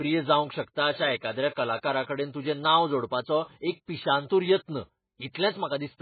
जावंक शकता अशा एकाद्र्या कलाकाराकडेन तुजें नांव जोडपाचो एक पिशांतूर यत्न, इतलेंच म्हाका दिसता.